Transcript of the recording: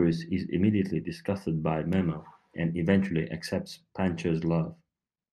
is immediately disgusted by Memo and eventually accepts Pancho's love.